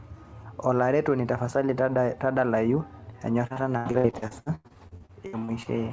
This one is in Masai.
olaretoni tapasali tadalayu enyorata nagira aitesa e mwinshehe